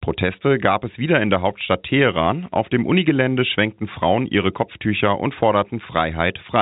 Proteste gab es wieder in der Hauptstadt Teheran. Auf dem Unigelände schwenkten Frauen ihre Kopftücher und forderten Freiheit,